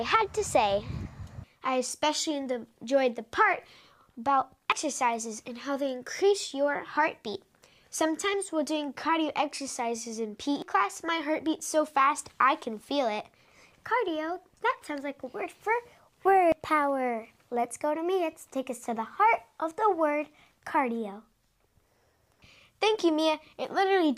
had to say. I especially enjoyed the part about exercises and how they increase your heartbeat. Sometimes while doing cardio exercises in PE class, my heart beats so fast I can feel it. Cardio, that sounds like a word for word power. Let's go to Mia's. take us to the heart of the word cardio. Thank you, Mia. It literally